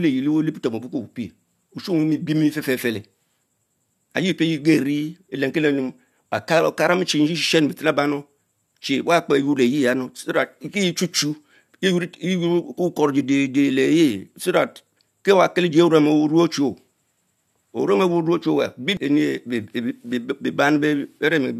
leyie leh wutem abueh ochuwe obine bee,, omibiem efch feh felle the pie yen gen vie elentilann ekaka omiechie shausen bitshe Labanıma chie wat kpe yuor leye ewa mun chat so that kul chap yeh your wutkorodede de lehe so that kie wab ker ejil open one ochinoh Brem,